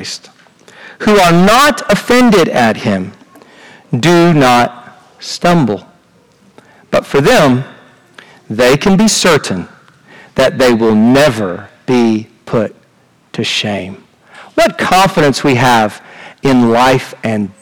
Christ, who are not offended at him, do not stumble. But for them, they can be certain that they will never be put to shame. What confidence we have in life and